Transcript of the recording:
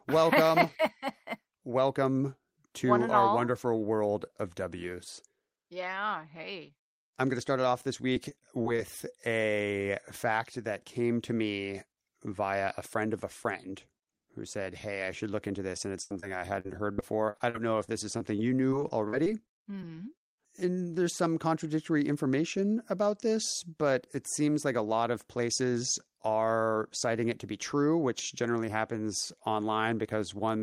Welcome. welcome to our all. wonderful world of W's. Yeah. Hey. I'm going to start it off this week with a fact that came to me via a friend of a friend who said, Hey, I should look into this. And it's something I hadn't heard before. I don't know if this is something you knew already. Mm-hmm and there's some contradictory information about this, but it seems like a lot of places are citing it to be true, which generally happens online because one